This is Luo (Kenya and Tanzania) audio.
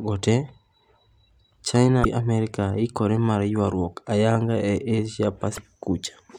te , China gi amerka yikre mar ywaruok ayanga e Asia-Pacific kucha.